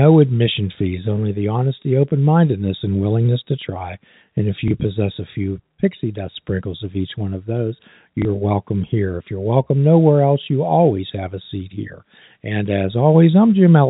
no admission fees, only the honesty, open mindedness, and willingness to try. And if you possess a few pixie dust sprinkles of each one of those, you're welcome here. If you're welcome nowhere else, you always have a seat here. And as always, I'm Jim